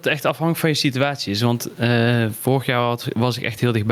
echt afhangt van je situatie is. Want eh, vorig jaar was ik echt heel dichtbij